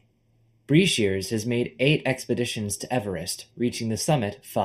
Breashears has made eight expeditions to Everest, reaching the summit five